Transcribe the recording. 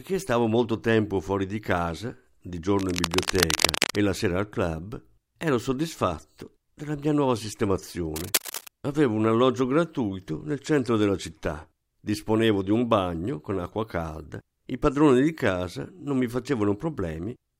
Poiché stavo molto tempo fuori di casa, di giorno in biblioteca e la sera al club, ero soddisfatto della mia nuova sistemazione. Avevo un alloggio gratuito nel centro della città, disponevo di un bagno con acqua calda, i padroni di casa non mi facevano problemi